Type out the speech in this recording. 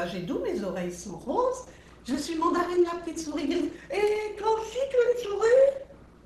est doux, mes oreilles sont roses. Je suis mandarine, la petite souris grise. Et toi aussi, tu es